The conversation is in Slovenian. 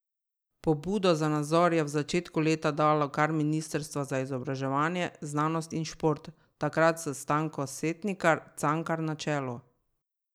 Pobudo za nadzor je v začetku leta dalo kar ministrstvo za izobraževanje, znanost in šport, takrat s Stanko Setnikar Cankar na čelu.